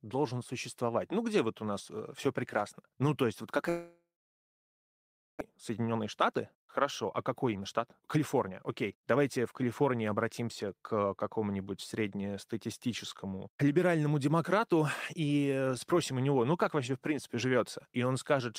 должен существовать? Ну, где вот у нас э, все прекрасно? Ну, то есть, вот какая Соединенные Штаты? Хорошо, а какой именно штат? Калифорния, окей. Давайте в Калифорнии обратимся к какому-нибудь среднестатистическому либеральному демократу и спросим у него, ну как вообще в принципе живется? И он скажет,